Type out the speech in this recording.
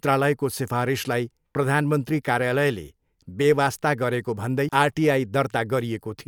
मन्त्रालयको सिफारिसलाई प्रधानमन्त्री कार्यालयले बेवास्ता गरेको भन्दै आरटिआई दर्ता गरिएको